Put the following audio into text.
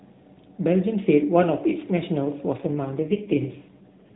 Belgium said one of its nationals was among the victims